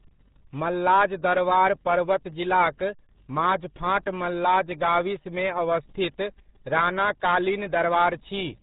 मल्लाज दरवार पर्वत जिलाक माझफाँट मल्लाज गाविसमे अवस्थित राणाकालिन दरवार छी।